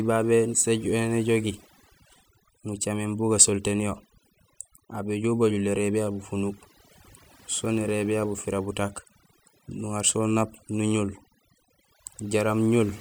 babé sooj éni éjogi nucaméén bu gasontéén yo, aw béjoow ubajul érééb yara bufunuk, soon érééb yara bufira butak, nuŋar so unap nuñul jaraam ñul